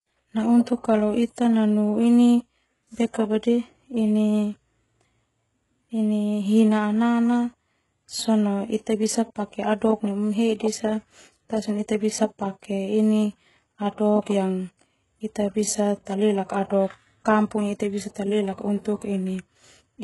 Na untuk kalo ita nanu ini nanu hina anana sona ita bisa pake aidok uma hedis ita bisa pake ini aidok yang ita bisa talelak uma hedis untuk